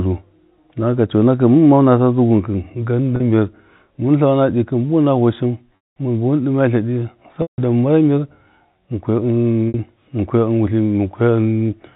dɔn haka cɔnakɨn manma muta dzizu na mɨr mun lana kɨn mun buna wahin sabɔda mun mar mɨr mun kwiga mun kwiga mun kwiga inam mukwaya hmn